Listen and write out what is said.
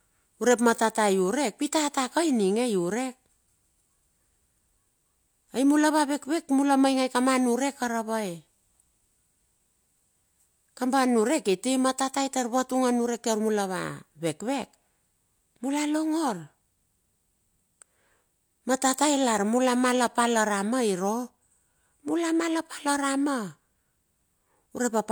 Ure ma tata iurek pi, tata ka ininge i urek. Ai mula a vekvek mula maingae kama a niurek karavar e? Kaba nurek kiti, ma tata ta vatung a niurek tar mula ava vekvek, mula longor. Ma tata ilar mula mal a pal a rama iruo, mula mal a pal a rama, urep a